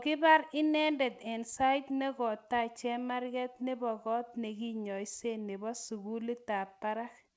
kokibar inendet eng sait nokotai chemarget nebo kot nekinyoisee neboo sugulit ab barak